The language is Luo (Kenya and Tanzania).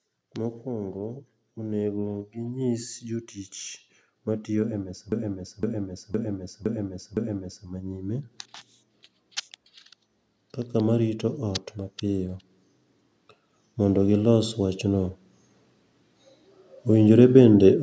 Mokwongo onego ginyis jotich matiyo e mesa ma nyime, kaka marito ot ma piyo. Mondo gilos wachno. Owinjore bende